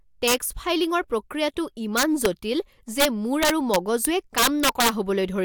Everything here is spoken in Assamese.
টেক্স ফাইলিঙৰ প্ৰক্ৰিয়াটো ইমান জটিল যে মোৰ আৰু মগজুৱে কাম নকৰা হ'বলৈ